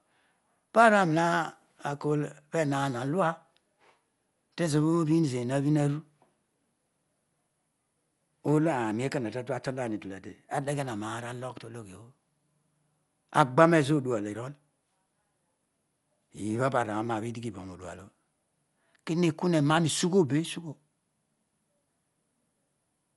pabha aani nakool po enaan alua tezobho abhin zena abhin aru olo aarol ekona tatu atolani delede adeghena naar alogh tologhio bho agbanezo odual irol ibho parana bho idighi bo nodual obho kine kun enan esugh be isugho